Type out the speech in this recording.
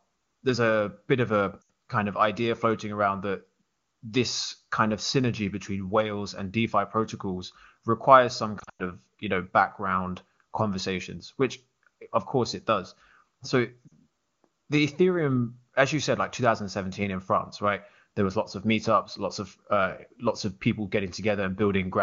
there's a bit of a kind of idea floating around that this kind of synergy between whales and DeFi protocols requires some kind of you know background conversations, which of course it does. So the Ethereum, as you said, like 2017 in France, right? There was lots of meetups, lots of uh, lots of people getting together and building